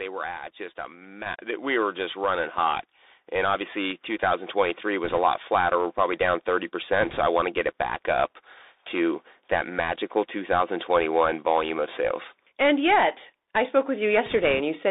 they were at just a ma- we were just running hot. And obviously 2023 was a lot flatter. We're probably down 30%. So I want to get it back up to that magical 2021 volume of sales. And yet, I spoke with you yesterday and you said